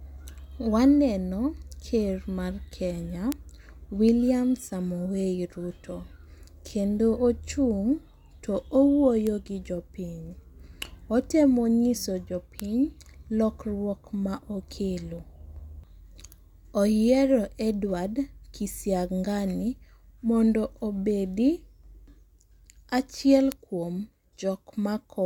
Waneno ker mar Kenya William Samoei Ruto kendo ochung' to owuoyo gi jopiny, otemo nyiso jopiny lokruok ma okelo. Oyiero Edward Kisiang'ani mondo obed achiel kuom jok makonye